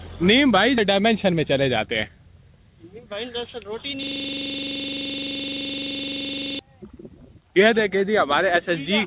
नीम भाई जो डायमेंशन में चले जाते हैं भाई रोटी नहीं ये देखे जी हमारे एस एस जी